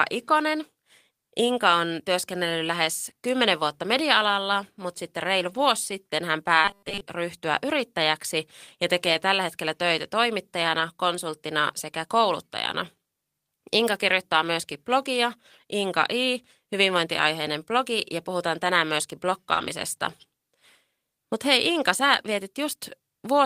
Ikonen. Inka on työskennellyt lähes 10 vuotta media-alalla, mutta sitten reilu vuosi sitten hän päätti ryhtyä yrittäjäksi ja tekee tällä hetkellä töitä toimittajana, konsulttina sekä kouluttajana. Inka kirjoittaa myöskin blogia, Inka I, hyvinvointiaiheinen blogi ja puhutaan tänään myöskin blokkaamisesta – mutta hei Inka, sä vietit just